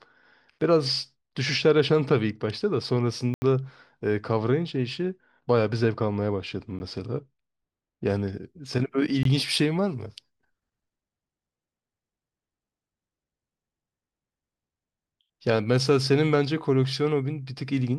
Biraz düşüşler yaşandı tabii ilk başta da sonrasında e, kavrayınca işi bayağı bir zevk almaya başladım mesela. Yani senin böyle ilginç bir şeyin var mı? Yani mesela senin bence koleksiyon hobin bir tık ilginç.